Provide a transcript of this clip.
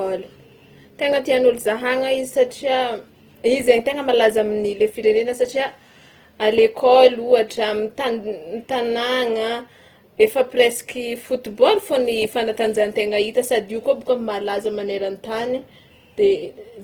tegna tiàn'olo zahagna izy satria izy zainy tegna malaza amin'ny le firenena satria à l'école ohatra am'tan- tanàgna, efa presky football fao ny fanatanjahantegna hita sady io koa bôka malaza maneran-tany de e-